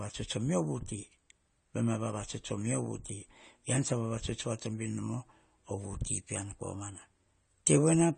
vavatuts o mio vuti. Boum a vavatuts o mio vuti, ean tsa vavatuts komana nom o vuti pean. Tevoena